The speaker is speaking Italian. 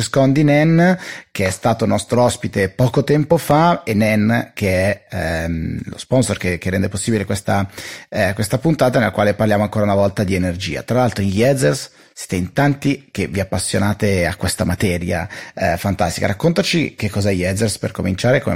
Francescondi Nen che è stato nostro ospite poco tempo fa e Nen che è ehm, lo sponsor che, che, rende possibile questa, eh, questa puntata nella quale parliamo ancora una volta di energia. Tra l'altro in Yezers siete in tanti che vi appassionate a questa materia eh, fantastica. Raccontaci che cos'è Yezers per cominciare e come